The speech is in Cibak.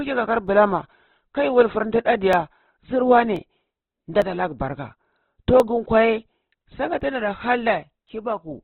usu kakar bulama kai wulfur ndi iya diya, zir wane ndata lagi barka to gin kwa ye saka tinada halda kibaka